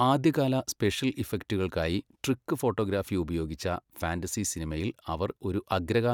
ആദ്യകാല സ്പെഷ്യൽ ഇഫക്റ്റുകൾക്കായി trick photography ഉപയോഗിച്ച ഫാന്റസി സിനിമയിൽ അവര് ഒരു അഗ്രഗാമിയായി